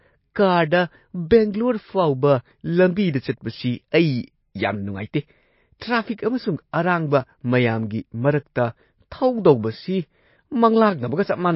Card Bangalore ꯐꯥꯎꯕ ꯂꯝꯕꯤꯗ ꯆꯠꯄꯁꯤ ꯑꯩ ꯌꯥꯝꯅ ꯅꯨꯡꯉꯥꯏꯇꯦ ꯫ ꯇ꯭ꯔꯥꯐꯤꯛ ꯑꯃꯁꯨꯡ ꯑꯔꯥꯡꯕ ꯃꯌꯥꯝꯒꯤ ꯃꯔꯛꯇ ꯊꯧꯗꯧꯕꯁꯤ ꯃꯪꯂꯥꯛꯅꯕꯒ ꯆꯞ